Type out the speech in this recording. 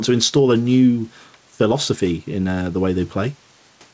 to install a new philosophy in uh, the way they play.